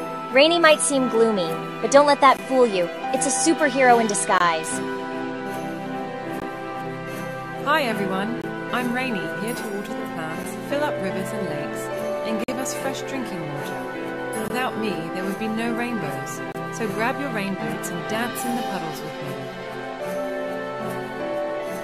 Rainy might seem gloomy, but don't let that fool you. It's a superhero in disguise. Hi, everyone. I'm Rainy, here to water the plants, fill up rivers and lakes, and give us fresh drinking water. Without me, there would be no rainbows, so grab your rain boots and dance in the puddles with